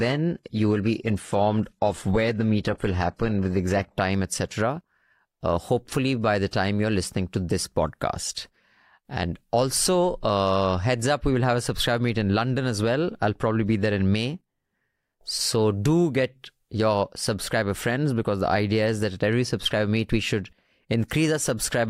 then. You will be informed of where the meetup will happen with the exact time, etc. Uh, hopefully, by the time you're listening to this podcast. And also, uh, heads up, we will have a subscribe meet in London as well. I'll probably be there in May. So do get your subscriber friends because the idea is that at every subscriber meet, we should increase our subscriber